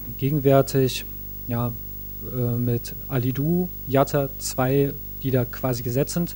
gegenwärtig ja äh, mit Alidu, Yatta, zwei, die da quasi gesetzt sind.